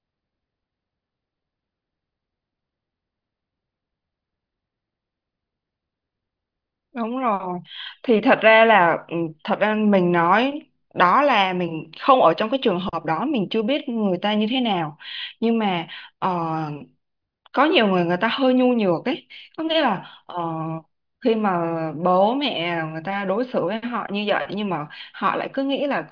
đúng rồi. Thì thật ra là ừ, thật ra mình nói đó là mình không ở trong cái trường hợp đó mình chưa biết người ta như thế nào. Nhưng mà ờ, có nhiều người người ta hơi nhu nhược ấy có nghĩa là ờ, khi mà bố mẹ người ta đối xử với họ như vậy nhưng mà họ lại cứ nghĩ là